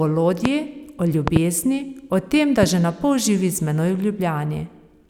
Volodji, o ljubezni, o tem, da že napol živi z menoj v Ljubljani.